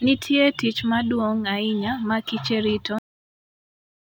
Nitie tich maduong' ahinya ma kiche rito